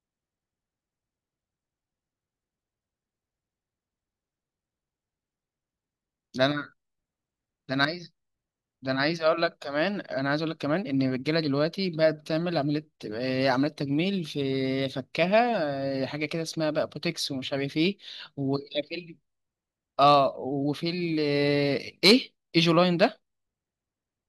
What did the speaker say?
ده انا ده انا عايز ده انا عايز اقول لك كمان انا عايز اقول لك كمان ان الرجاله دلوقتي بقت بتعمل عمليه آه، عمليه تجميل في فكها آه، حاجه كده اسمها بقى بوتكس ومش عارف ايه وشاكيل اه وفي ال ايه ايه جولاين ده